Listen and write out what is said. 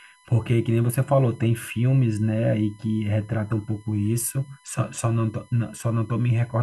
porque que nem você falou, tem filmes, né, aí que retratam um pouco isso. Só, só não tô, não- só não tô me recordando